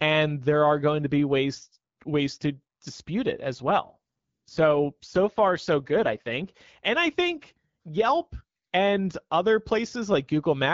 And there are going to be ways ways to dispute it as well. So so far so good, I think. And I think Yelp and other places like Google